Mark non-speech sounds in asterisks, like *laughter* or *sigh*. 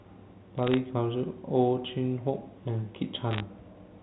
Balli Kaur *unintelligible* Ow Chin Hock and Kit Chan